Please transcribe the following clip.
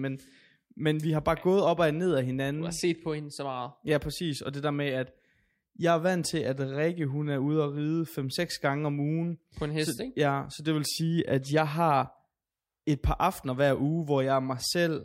men men vi har bare gået op og ned af hinanden. Du har set på hende så meget. Ja, præcis. Og det der med, at jeg er vant til, at Rikke, hun er ude og ride 5-6 gange om ugen. På en hest, så, ikke? Ja, så det vil sige, at jeg har et par aftener hver uge, hvor jeg er mig selv,